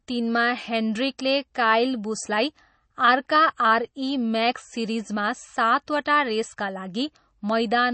तिनमा, हेन्ड्रिकले काइल बुसलाई आर्का आरई म्याक्स सिरिजमा सातवटा रेसका लागि मैदानमा